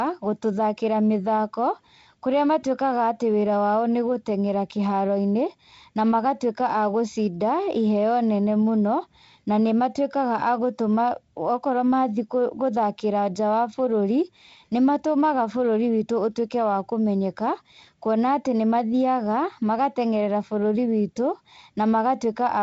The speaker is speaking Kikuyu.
gũtũthakĩra mathako, kũrĩa matuĩkaga atĩ wĩra wao nĩgũteng'era kíharo-inĩ, na magatuĩka agũcinda iheo nene mũno, nanĩmatuĩkaga agũtũma, wokorwo mathii gũ gũthakĩra nja wa bũrũri, nĩmatũmaga bũrũri witũ ũtuĩke wa kũmenyeka, kuona atĩ nĩmathiaga, magateng'erera bũrũri witũ, na magatuĩka a